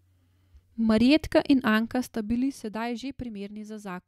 Marjetka in Anka sta bili sedaj že primerni za zakon.